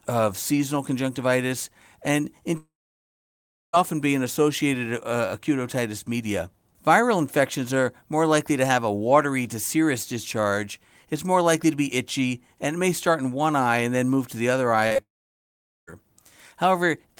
of seasonal conjunctivitis. And in often be an associated uh, acute otitis media. Viral infections are more likely to have a watery to serous discharge. It's more likely to be itchy, and it may start in one eye and then move to the other eye a However,